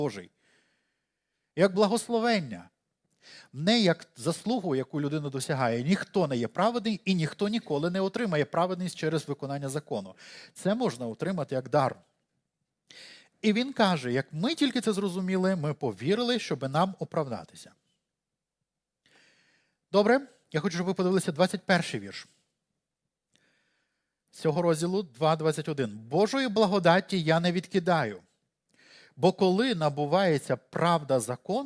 Божий, як благословення. Не як заслугу, яку людина досягає. Ніхто не є праведний і ніхто ніколи не отримає праведність через виконання закону. Це можна отримати як дар. І він каже: як ми тільки це зрозуміли, ми повірили, щоб нам оправдатися. Добре, я хочу, щоб ви подивилися 21 вірш. Цього розділу 2.21. Божої благодаті я не відкидаю. Бо коли набувається правда законом,